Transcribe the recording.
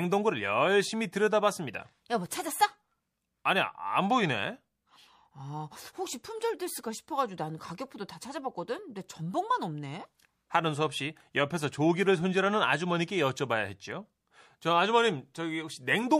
냉동고를 열심히 들여다봤습니다 여보 찾았어? 아니야 안 보이네 아, 혹시 품절됐을까 싶어가지고 나는 가격표도 다 찾아봤거든? 근데 전복만 없네? 하는 수 없이 옆에서 조기를 손질하는 아주머니께 여쭤봐야 했죠. 저 아주머님, 저기 혹시